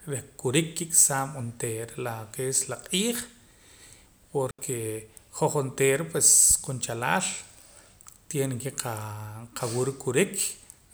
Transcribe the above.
reh kurik nkik' saam onteera lo ke es la q'iij porque hoj onteera pues qonchalaal tiene kee qaa nqawura kurik